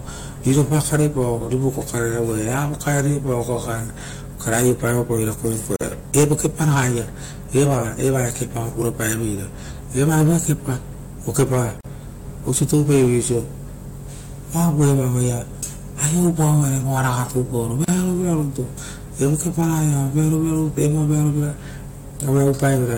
riropakare epao vokareo rivukokare oa avo kaerioepao okarea aiopaoepao eira koekoe. Evo kepa ragaia evaia kepa oa pura paeveira. Eva eva kepa okepa oisio toupai voi oavu eva oaia aio oupaovene evoaraga toupaoro vearovira rutu evo keparaga ia vearo vira rutu, evo a vearo vira aue ou paevere